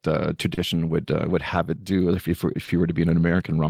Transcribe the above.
uh, tradition would uh, would have it do if you, if you were to be in an american